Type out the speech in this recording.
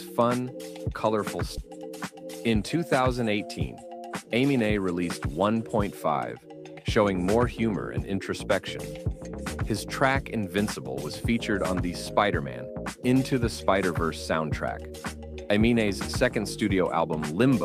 fun, colorful style. In 2018, Aminé released 1.5, showing more humor and introspection. His track Invincible was featured on the Spider-Man Into the Spider-Verse soundtrack. Aminé's second studio album Limbo,